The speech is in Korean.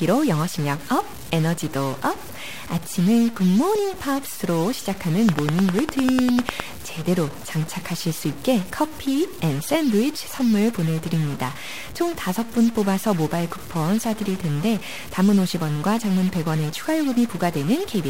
영어 실력 업, 에너지도 업, 아침을 굿모닝 팝스로 시작하는 모닝 루틴 제대로 장착하실 수 있게 커피 앤 샌드위치 선물 보내드립니다. 총 5분 뽑아서 모바일 쿠폰 쏴드릴 텐데 담은 50원과 장문 100원의 추가 요금이 부과되는 KBS